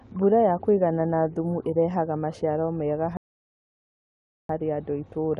Mbũra ya kũigana na thumu nĩirehaga maciaro mega kũrĩandũ a itura